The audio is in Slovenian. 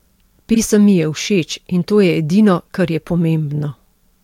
Pesem mi je všeč in to je edino kar je pomembno!